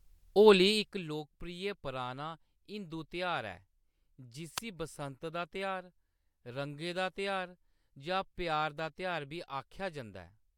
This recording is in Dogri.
होली इक लोकप्रिय पराना हिंदू तेहार ऐ, जिस्सी बसंत दा तेहार, रंगें दा तेहार जां प्यार दा तेहार बी आखेआ जंदा ऐ।